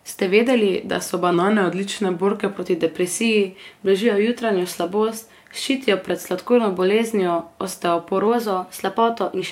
Ste vedeli, da so banane odlične borke proti depresiji, blažijo jutranjo slabost, ščitijo pred sladkorno boleznijo, osteoporozo, slepoto in